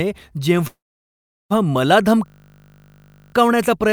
जेव्हा मला धमकावण्याचा